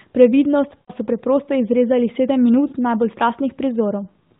previdnost so preprosto izrezali sedem minut najbolj strastnih prizorov.